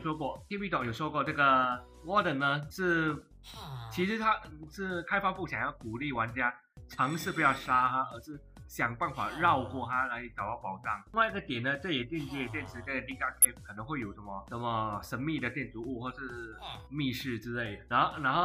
说过，T k i B 小有说过这个 w a r d e n 呢是，其实他是开发部想要鼓励玩家尝试不要杀他，而是。想办法绕过它来找到宝藏。另外一个点呢，这也间接证实跟个地下 c a 可能会有什么什么神秘的建筑物或是密室之类的。然后，然后